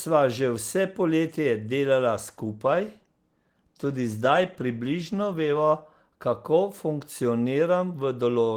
sva že vse poletje delala skupaj, tudi zdaj približno veva, kako funkcioniram v